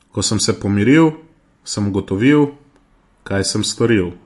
Ko sem se pomiril, sem ugotovil, kaj sem storil.